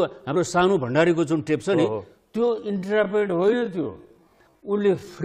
हाम्रो सानो भण्डारीको जुन टेप छ नि त्यो इन्टरप्रेट होइन त्यो उसले